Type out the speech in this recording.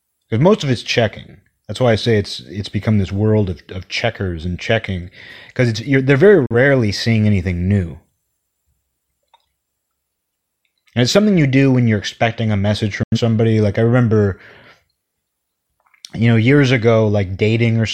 because most of it's checking. That's why I say it's it's become this world of, of checkers and checking, because it's you're, they're very rarely seeing anything new. And it's something you do when you're expecting a message from somebody. Like I remember, you know, years ago, like dating or